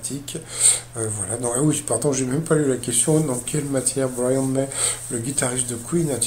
Euh, voilà. Non, ah oui, pardon, j'ai même pas lu la question. Dans quelle matière Brian May, le guitariste de Queen, a-t-il